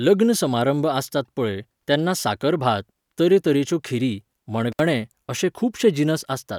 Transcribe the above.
लग्न समारंभ आसतात पळय, तेन्ना साकर भात, तरेतरेच्यो खिरी, मणगणें, अशे खुबशे जिनस आसतात.